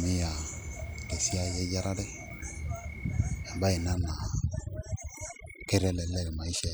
itumiaa tesiai eyiarare embaye ina naa kitelelek maisha